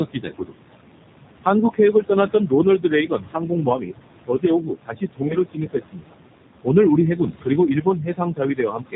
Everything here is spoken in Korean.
기자의 보도입니다. 한국 해역을 떠났던 로널드 레이건 항공모함이 어제 오후 다시 동해로 진입했습니다. 오늘 우리 해군 그리고 일본 해상자위대와 함께